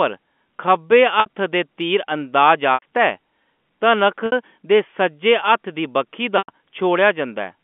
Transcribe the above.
पर खब्भे हत्थ दे तीर-अंदाज आस्तै धनख दे सज्जे हत्थ दी बक्खी छोड़ेआ जंदा ऐ।